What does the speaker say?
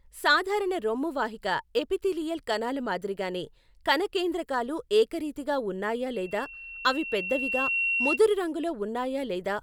సాధారణ రొమ్ము వాహిక ఎపిథీలియల్ కణాల మాదిరిగానే కణ కేంద్రకాలు ఏకరీతిగా ఉన్నాయా లేదా అవి పెద్దవిగా, ముదురు రంగులో ఉన్నాయా లేదా